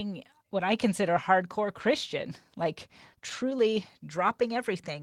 being what I consider hardcore Christian, like truly dropping everything